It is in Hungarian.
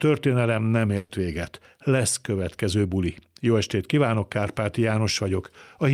történelem nem ért véget. Lesz következő buli. Jó estét kívánok, Kárpáti János vagyok. A